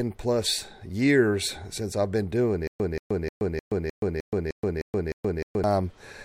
plus years since I've been doing this. time